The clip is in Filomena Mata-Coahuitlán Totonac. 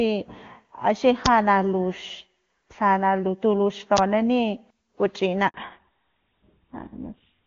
axi lhana lux lhana lu lux tawila kuchina.